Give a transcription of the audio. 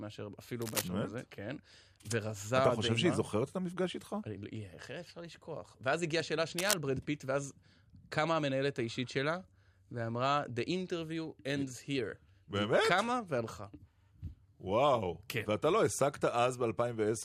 מאשר, אפילו באשר לזה, כן. ורזה... אתה חושב שהיא זוכרת את המפגש איתך? איך אפשר לשכוח? ואז הגיעה שאלה שנייה על ברד פיט, ואז קמה המנהלת האישית שלה, ואמרה, The interview ends here. באמת? קמה והלכה. וואו. כן. ואתה לא הסקת אז ב-2010